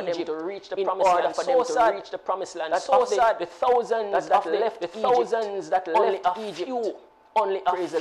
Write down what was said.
Egypt in order for them to reach the promised land. So sad that of the, the thousands that left Egypt, only a